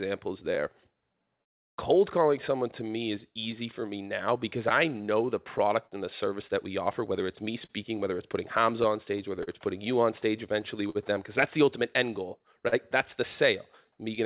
examples there cold calling someone to me is easy for me now because I know the product and the service that we offer, whether it's me speaking, whether it's putting Hamza on stage, whether it's putting you on stage eventually with them, because that's the ultimate end goal, right? That's the sale. Me getting